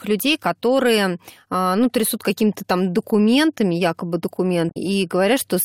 людей, которые ну, трясут какими-то там документами, якобы документами, и говорят, что